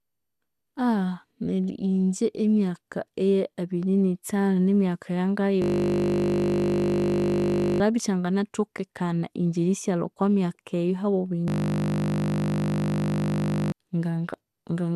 neryo inje emyaka eya abirinithanu nimyaka eyangayighomba kukyiryabya ikyanginathokekana inje erisighalha okwamyaka eyu ahabwobuyingo nganga